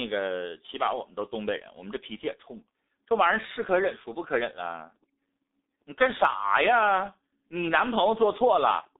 个起码我们都东北人，我们这脾气也冲，这玩意儿是可忍，孰不可忍了。你干啥呀？你男朋友做错了，